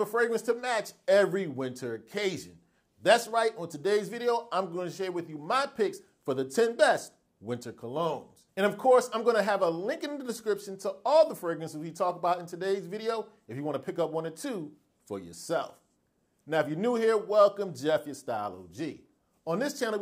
a fragrance to match every winter occasion. That's right, on today's video, I'm going to share with you my picks for the 10 best winter colognes. And of course, I'm gonna have a link in the description to all the fragrances we talk about in today's video if you wanna pick up one or two for yourself. Now, if you're new here, welcome Jeff, your style OG. On this channel,